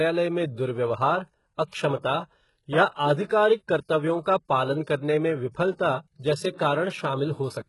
कार्यालय में दुर्व्यवहार, अक्षमता या आधिकारिक कर्तव्यों का पालन करने में विफलता जैसे कारण शामिल हो